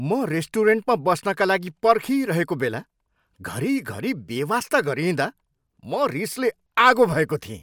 म रेस्टुरेन्टमा बस्नका लागि पर्खिरहेको बेला घरिघरि बेवास्ता गरिँइदा म रिसले आगो भएको थिएँ।